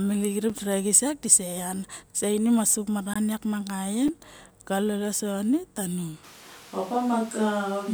family xiri dira nirix yak disa eyan yak disa inim a sup maran miang ka axien ka lolose eone tanung opa ma